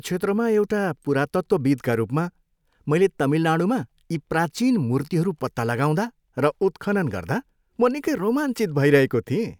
कार्यक्षेत्रमा एउटा पुरातत्त्वविद्का रूपमा, मैले तलिम नाडुमा यी प्राचीन मुर्तिहरू पत्ता लगाउँदा र उत्खनन् गर्दा म निकै रोमाञ्चित भइरहेको थिएँ।